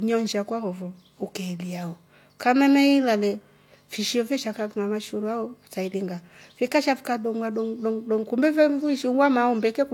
ho nsha kwafo fo ukeliaau, ukamemelia le fishie fyeesha kakuveshilau saa ilinga fikasha fika dong'ua dong dong kumbe ife weeshi wamaa umbeke,